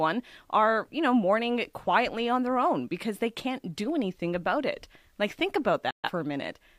one are, you know, mourning quietly on their own because they can't do anything about it. Like think about that for a minute.